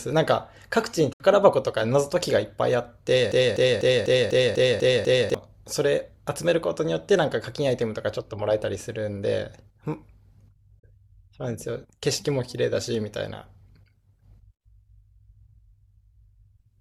す。なんか、各地に宝箱とか謎解きがいっぱいあって、も、それ集めることによって、なんか課金アイテムとかちょっともらえたりするんで、んそうなんですよ。景色も綺麗だし、みたいな。